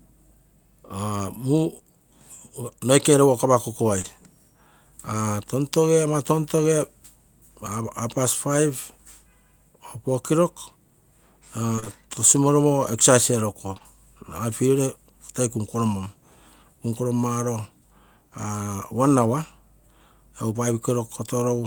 Muu noikei gere waka apakokuoi, tontoge ama tontoge, half past five four o. clock tosimoromo exercise erokuo nagai field ere toi kunkuromon. one hour egu five o. clock kotorogu